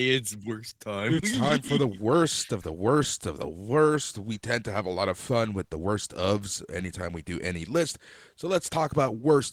It's worst time. it's time for the worst of the worst of the worst. We tend to have a lot of fun with the worst ofs anytime we do any list. So let's talk about worst